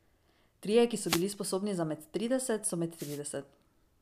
Trije, ki so bili sposobni za med trideset, so med trideset.